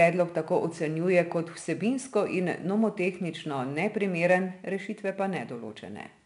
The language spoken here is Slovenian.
Predlog tako ocenjuje kot vsebinsko in nomotehnično neprimeren, rešitve pa nedoločne.